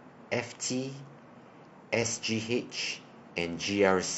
F T S G H and G R